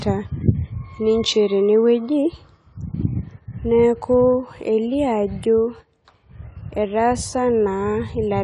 ninche tenewueji neaku elio ajo etaasa na